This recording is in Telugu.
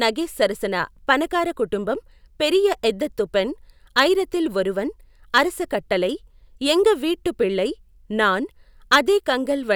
నగేష్ సరసన పణకార కుటుంబమ్, పెరియ ఎదత్థు పెన్, అయిరతిల్ ఒరువన్, అరస కట్టలై, ఎంగ వీట్టు పిళ్ళై, నాన్, అధే కంగల్